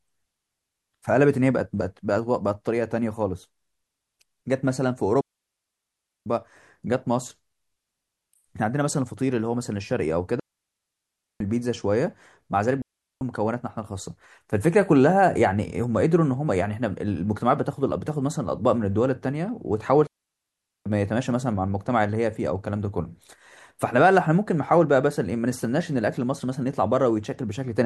فقلبت ان هي بقت بقت بقت, بقت طريقه تانيه خالص جت مثلا في اوروبا اوروبا جت مصر احنا عندنا مثلا الفطير اللي هو مثلا الشرقي او كده البيتزا شويه مع ذلك مكوناتنا احنا الخاصه فالفكره كلها يعني هم قدروا ان هم يعني احنا المجتمعات بتاخد بتاخد مثلا الاطباق من الدول التانيه وتحاول بما يتماشى مثلا مع المجتمع اللي هي فيه او الكلام ده كله فاحنا بقى اللي احنا ممكن نحاول بقى بس ما نستناش ان الاكل المصري مثلا يطلع بره ويتشكل بشكل تاني